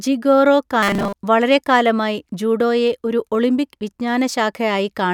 Jigoro Kano വളരെക്കാലമായി ജൂഡോയെ ഒരു ഒളിമ്പിക് വിജ്ഞാനശാഖ ആയി